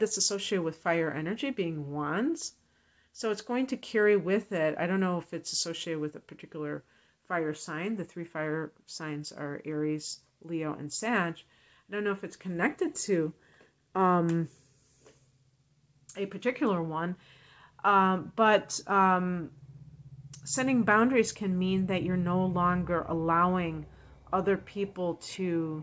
that's associated with fire energy, being wands. So it's going to carry with it, I don't know if it's associated with a particular fire sign. The three fire signs are Aries, Leo, and Sag. I don't know if it's connected to um, a particular one, um, but um, setting boundaries can mean that you're no longer allowing other people to